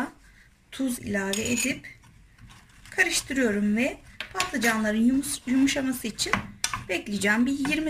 da tuz ilave edip karıştırıyorum ve patlıcanların yumuşaması için bekleyeceğim. Bir 20